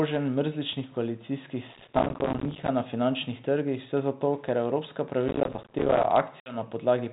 groženj, mrzličnih koalicijskih sestankov, nihanj na finančnih trgih, vse zato, ker evropska pravila zahtevajo akcijo na podlagi